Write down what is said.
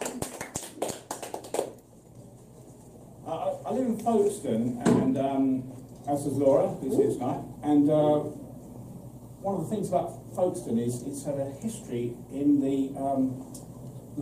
I, live in Folkestone, and um, as does Laura, who's here tonight. And uh, one of the things about Folkestone is it's had a history in the um, the